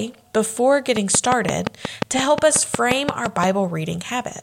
before getting started to help us frame our Bible reading habit.